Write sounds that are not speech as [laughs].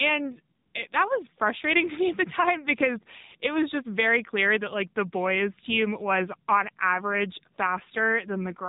And it, that was frustrating [laughs] to me at the time because it was just very clear that like the boys team was on average faster than the